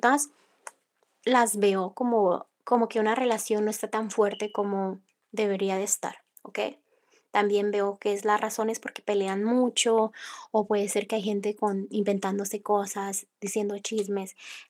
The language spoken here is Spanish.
las veo como, como que una relación no está tan fuerte como debería de estar, ¿ok? También veo que es las razones porque pelean mucho o puede ser que hay gente con inventándose cosas, diciendo chismes.